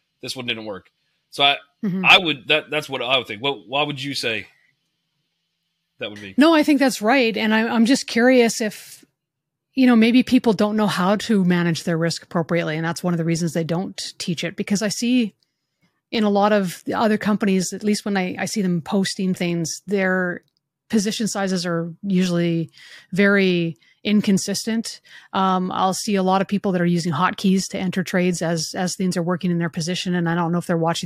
this one didn't work. So I mm-hmm. I would that that's what I would think. What why would you say that would be? No, I think that's right, and I, I'm just curious if you know maybe people don't know how to manage their risk appropriately, and that's one of the reasons they don't teach it because I see in a lot of the other companies, at least when I, I see them posting things, their position sizes are usually very inconsistent. Um, I'll see a lot of people that are using hotkeys to enter trades as as things are working in their position, and I don't know if they're watching